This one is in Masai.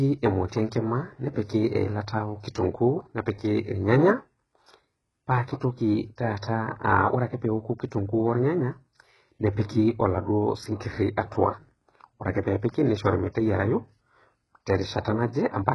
emoti enkima, nepiki eilata o kitunguu, nepiki  ilnyanya, paake eitoki tata aa ore ake peeoku kitunguu olnyanya nepiki oladuo sinkirri atua, ore ake peepiki neishori meteyerayu terishata naje ampaka